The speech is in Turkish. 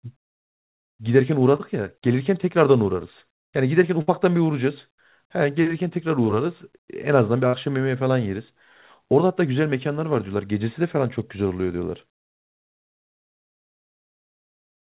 giderken uğradık ya. Gelirken tekrardan uğrarız. Yani giderken ufaktan bir uğrayacağız. He, gelirken tekrar uğrarız. En azından bir akşam yemeği falan yeriz. Orada hatta güzel mekanlar var diyorlar. Gecesi de falan çok güzel oluyor diyorlar.